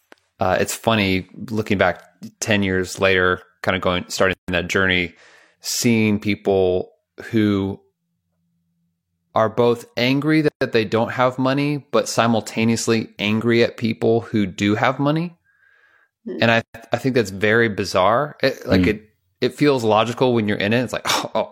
uh, it's funny looking back 10 years later, kind of going, starting that journey, seeing people who are both angry that they don't have money, but simultaneously angry at people who do have money. Hmm. And I, I think that's very bizarre. It, like mm. it, it feels logical when you're in it. It's like, oh, oh,